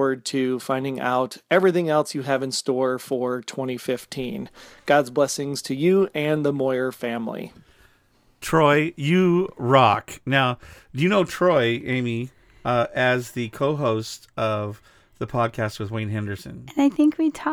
to finding out everything else you have in store for 2015. God's blessings to you and the Moyer family. Troy, you rock. Now, do you know Troy, Amy, uh, as the co host of the podcast with Wayne Henderson. And I think we